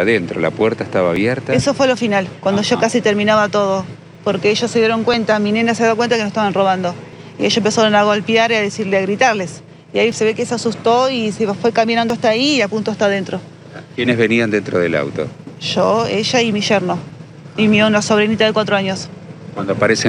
adentro, la puerta estaba abierta. Eso fue lo final, cuando yo casi terminaba todo, porque ellos se dieron cuenta, mi nena se dio cuenta que nos estaban robando. Y ellos empezaron a golpear y a decirle, a gritarles. Y ahí se ve que se asustó y se fue caminando hasta ahí y apuntó hasta adentro. ¿Quiénes venían dentro del auto? Yo, ella y mi yerno. Y mi una sobrinita de cuatro años. Cuando aparecen